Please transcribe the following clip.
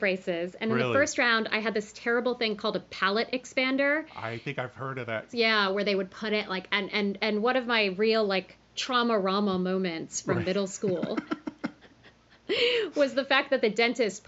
braces. And really? in the first round, I had this terrible thing called a palate expander. I think I've heard of that. Yeah, where they would put it like, and, and, and one of my real like trauma Rama moments from right. middle school. was the fact that the dentist